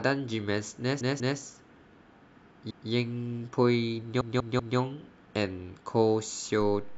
Adan Jimenez Yeng Pway Ngon and Koh Seow